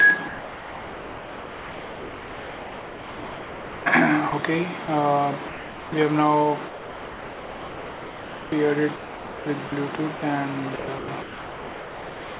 okay uh, we have now paired it with Bluetooth and uh,